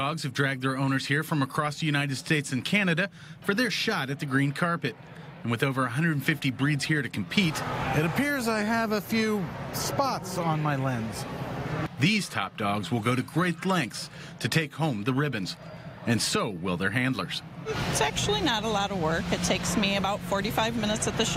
dogs have dragged their owners here from across the United States and Canada for their shot at the green carpet. And with over 150 breeds here to compete, it appears I have a few spots on my lens. These top dogs will go to great lengths to take home the ribbons, and so will their handlers. It's actually not a lot of work. It takes me about 45 minutes at the